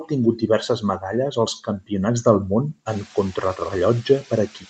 obtingut diverses medalles als Campionats del Món en Contrarellotge per equips.